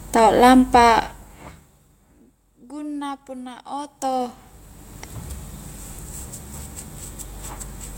tau a lampa gunna-punna oto